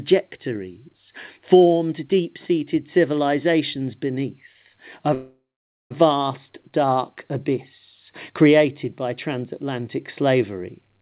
trajectories, formed deep seated civilizations beneath, a vast dark abyss created by transatlantic slavery.